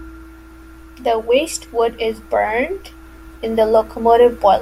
The waste wood is burned in the locomotive